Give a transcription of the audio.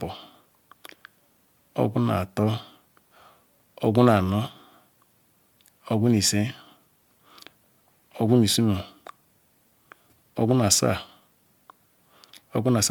ogu-na-ator ogu-na-anor, ogu-ni-ise, ogu-ni-iduru, ogu-ni-asa, ogu-na-asator,